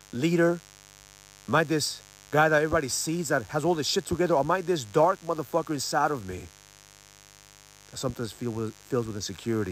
leader? Am I this guy that everybody sees that has all this shit together? am I this dark motherfucker inside of me that sometimes feel with, fills with insecurity,